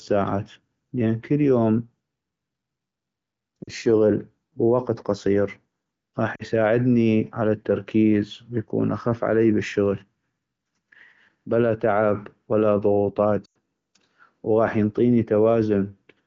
ساعات)لان كل يوم الشغل ووقت قصير غاح يساعدني على التركيز ويكون اخف عليي بالشغل بلا تعب ولا ضغوطات وغاح ينطيني توازن